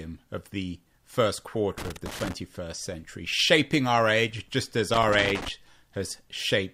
of the first quarter of the 21st century, shaping our age just as our age has shaped